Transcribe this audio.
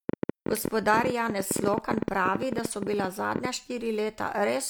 Gospodar Janez Slokan pravi, da so bila zadnja štiri leta res